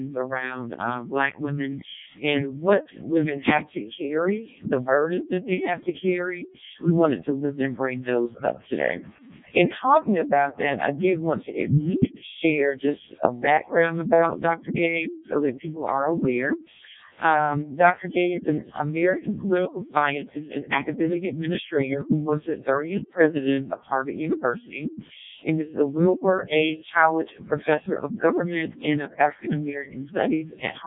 around um, Black women and what women have to carry, the burdens that they have to carry. We wanted to lift and bring those up today. In talking about that, I did want to at least share just a background about Dr. Gay so that people are aware. Um, Dr. Gay is an American political scientist and academic administrator who was the 30th president of Harvard University and is the Wilbur A. Cowett Professor of Government and of African American Studies at